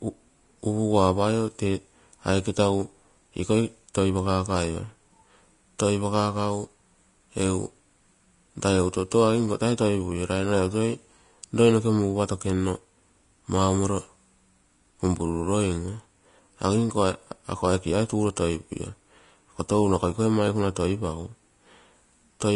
Upugu apan o tee aike tagu ikoi toipakakaio. toipakakagu egu, lai egu toutou agim iko tai toipui. Lai egu toi loi noke mugupa tokenno maumoro punpurururoim, agin ako aike iai tuuro toipui. Ako touno, ako ikoi maikuna toipagu,